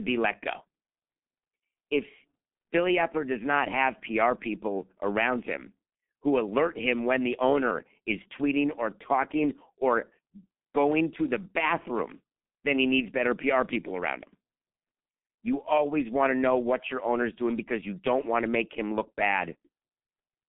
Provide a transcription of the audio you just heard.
be let go if Billy Eppler does not have PR people around him who alert him when the owner is tweeting or talking or going to the bathroom, then he needs better PR people around him. You always want to know what your owner's doing because you don't want to make him look bad.